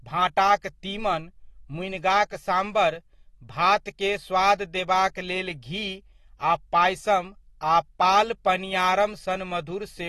भाँटाक तीमन, मुनिगाक साम्बर, भातकेँ स्वाद देबाक लेल घी आ पायसम आ पाल पनियारम सन मधुर